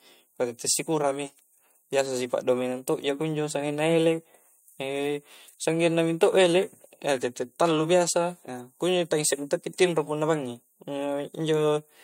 angkua tette sikurami biasa sipakdomengang to ja kunjo sanggenna elek, sanggenna mintodo elek edd, tettek tallu biasa kunjo tala ngissek mintodo ki tinro punna bangngi, injo